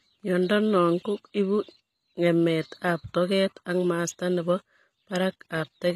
Miondo no ko ipu ngemet ap toget ak masta nepo parak ap